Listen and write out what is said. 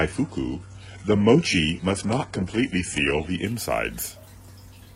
"daifuku", the "mochi" must not completely seal the insides.